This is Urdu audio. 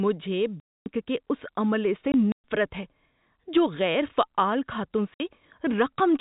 مجھے بینک کے اس عملے سے نفرت ہے جو غیر فعال کھاتوں سے رقم